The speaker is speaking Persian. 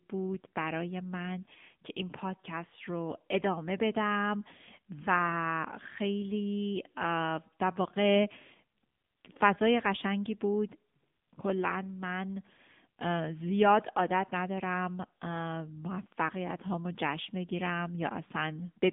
بود برای من که این پادکست رو ادامه بدم و خیلی در واقع فضای قشنگی بود کلا من زیاد عادت ندارم موفقیت هامو جشن بگیرم یا اصلا